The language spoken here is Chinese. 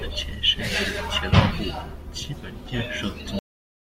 的前身是铁道部基本建设总